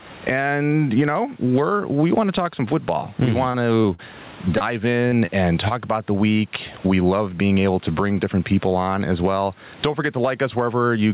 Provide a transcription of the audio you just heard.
And, you know, we're we want to talk some football. Mm-hmm. We want to dive in and talk about the week. We love being able to bring different people on as well. Don't forget to like us wherever you